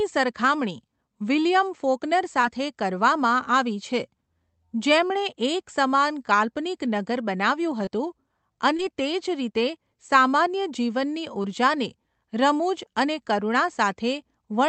સરખામણી William Faulkner સાથે કરવામાં આવી છે જેમણે એક સમાન કાલ્પનિક નગર બનાવ્યું હતું અને તે જ રીતે સામાન્ય જીવનની ઉર્જાને રમૂજ અને કરુણા સાથે